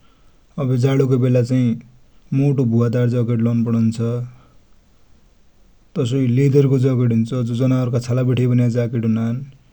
अब जाडो को बेला चाइ मोटो भुवादार जाकेट लौनुपरन्छ। तसोइ लेदर को जाकेट हुन्छ, जो जनावर का छाला बठे बनेका जाकेट हुनान।